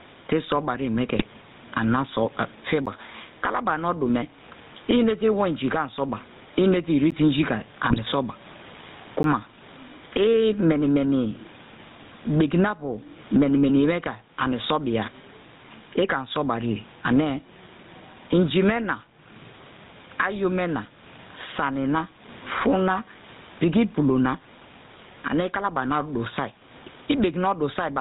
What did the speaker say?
so bari ye me̱ ke ani na swa fiba, kalabari na odume i inete iwo inji ke̱ ani ani soba, i piki inete irite inji ke ani so ba kuma i meni-meni bekinapu̱ meni-meniye me ke ani sobiya i ke ani sobariye ane inji me̱ na, ayo me̱ na, fun na pikj pulo na ane i kalabarina odu soi i bekina odu soi bebe-e